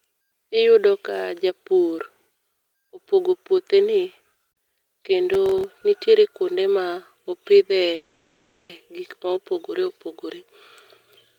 iyudo ka japur opogo puothe ni kendo nitiere kuonde ma opidhe gik ma opogore opogore.